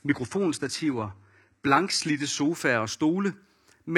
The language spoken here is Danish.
mikrofonstativer, blankslitte sofaer og stole,